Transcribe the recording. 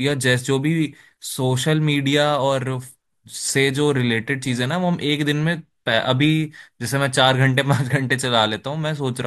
या जैस जो भी सोशल मीडिया और से जो रिलेटेड चीज़ है ना वो हम एक दिन में पै- अभी जैसे मैं चार घंटे पांच घंटे चला लेता हूँ मैं सोच